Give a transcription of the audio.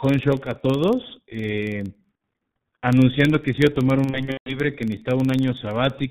en shock a todos. Eh, anunciando que se iba a tomar un año libre, que necesitaba un año sabático